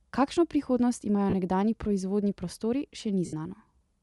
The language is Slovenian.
Kakšno prihodnost imajo nekdanji proizvodni prostori, še ni znano.